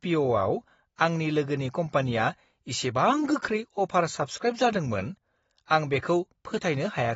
आइ.पि.अ'.आव आंनि लोगोनि कम्पानीया इसेबां गोख्रै अ'भार-साब्सक्राइब जादोंमोन, आं बेखौ फोथायनो